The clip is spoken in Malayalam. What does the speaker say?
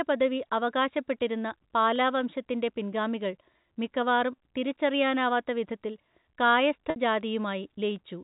അവകാശപ്പെട്ടിരുന്ന പാലാവംശത്തിൻ്റെ പിൻഗാമികൾ മിക്കവാറും തിരിച്ചറിയാനാവാത്തവിധത്തില്‍ കായസ്ഥജാതിയുമായി ലയിച്ചു.